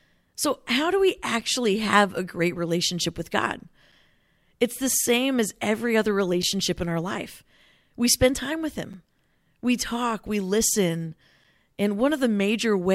So, how do we actually have a great relationship with God? It's the same as every other relationship in our life. We spend time with Him, we talk, we listen. And one of the major